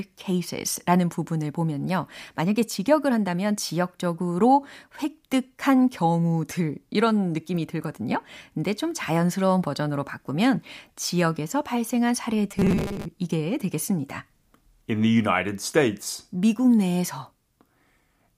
cases라는 부분을 보면요. 만약에 직역을 한다면 지역적으로 획득한 경우들 이런 느낌이 들거든요. 근데 좀 자연스러운 버전으로 바꾸면 지역에서 발생한 사례들 이게 되겠습니다. In the United States. 미국 내에서